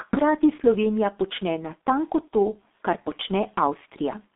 hkrati Slovenija počne natanko to, kar počne Avstrija.